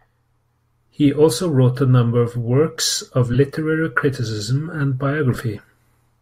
He also wrote a number of works of literary criticism and biography.